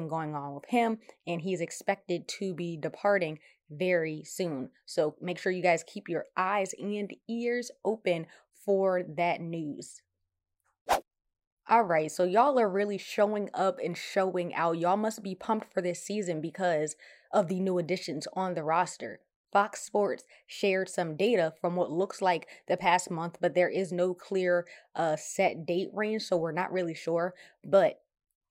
going on with him. And he's expected to be departing very soon. So make sure you guys keep your eyes and ears open for that news. All right, so y'all are really showing up and showing out. Y'all must be pumped for this season because of the new additions on the roster. Fox Sports shared some data from what looks like the past month, but there is no clear uh, set date range, so we're not really sure. But